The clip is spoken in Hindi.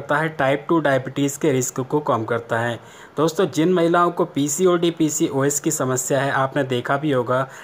करता है टाइप टू डायबिटीज़ के रिस्क को कम करता है दोस्तों जिन महिलाओं को पीसीओडी पीसीओएस की समस्या है आपने देखा भी होगा